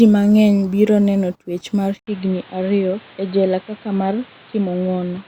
mang'eny biro neno twech mar higni ariyo e jela kaka mar timo ng'uono